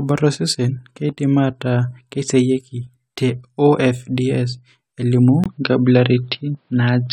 rubat osesen keidim aataa keiseyieki te OFDS, elimu inkabilaitin naaje.